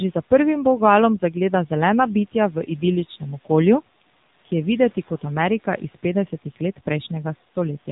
že za prvim vogalom zagleda zelena bitja v idiličnem okolju, ki je videti kot Amerika iz petdesetih let prejšnjega stoletja.